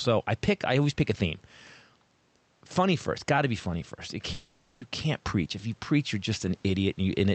So I pick, I always pick a theme funny first. Got to be funny first. It can't. can't preach. If you preach, you're just an idiot. And you and